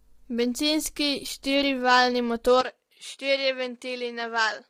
Bencinski štirivaljni motor, štirje ventili na valj.